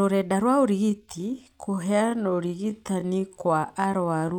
rũrenda rwa ũrigiti, kũheana ũrigitani kwa arwaru